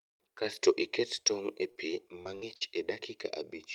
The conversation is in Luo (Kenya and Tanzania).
Kasto iket tong' e pii mang'ich e dakika abich